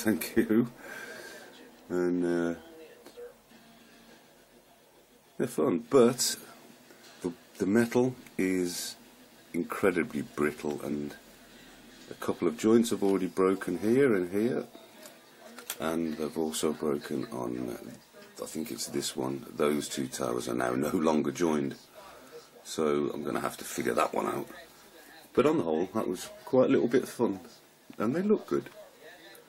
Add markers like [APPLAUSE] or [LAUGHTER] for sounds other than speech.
thank you. And uh, they're fun, but the, the metal is incredibly brittle and a couple of joints have already broken here and here and they've also broken on I think it's this one, those two towers are now [LAUGHS] no longer joined. So I'm going to have to figure that one out. But on the whole, that was quite a little bit of fun. And they look good.